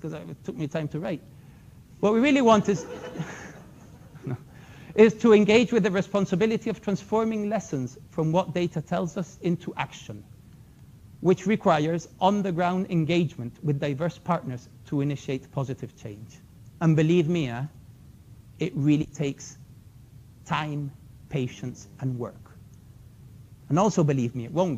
because it took me time to write. What we really want is, no, is to engage with the responsibility of transforming lessons from what data tells us into action, which requires on-the-ground engagement with diverse partners to initiate positive change. And believe me, it really takes time, patience, and work. And also, believe me, it won't